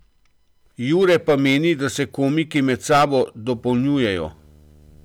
Jure pa meni, da se komiki med sabo dopolnjujejo.